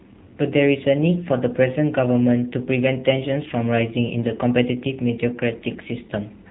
but there is A need for the present government to prevent tensions from rising in the competitive system